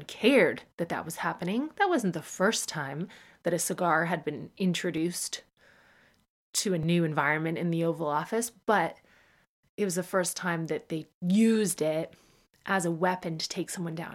cared that that was happening. That wasn't the first time that a cigar had been introduced to a new environment in the Oval Office, but it was the first time that they used it as a weapon to take someone down.